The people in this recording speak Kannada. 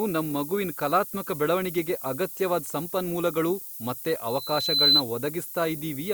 ನಮ್ ಮಗುವಿನ್ ಕಲಾತ್ಮಕ ಬೆಳವಣಿಗೆಗೆ ಅಗತ್ಯವಾದ್ ಸಂಪನ್ಮೂಲಗಳು ಮತ್ತೆ ಅವಕಾಶಗಳ್ನ ಒದಗಿಸ್ತಾ ಇದ್ದೀವಿ